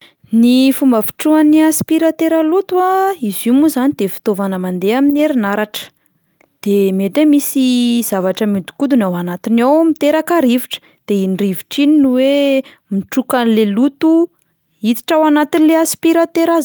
Ny fomba fitrohan'ny aspiratera loto a, izy io moa zany de fitaovana mandeha amin'ny herinaratra, de mety hoe misy zavatra mihodinkodina ao anatiny ao miteraka rivotra, de iny rivotra iny no hoe mitroka an'le loto hiditra ao anatin'le aspiratera